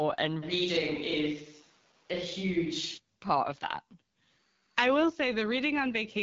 And reading is a huge part of that. I will say the reading on